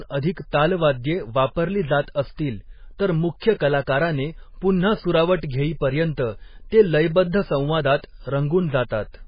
अधिक तालवाद्ये वापरली जात असतील, तर मुख्य कलाकाराने पुन्हा सुरावट घेईपर्यंत ते लयबद्ध संवादात रंगून जातात.